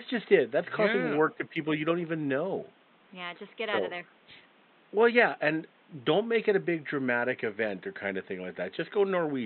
just it. That's causing yeah. work to people you don't even know. Yeah, just get so, out of there. Well, yeah, and don't make it a big dramatic event or kind of thing like that. Just go Norwegian,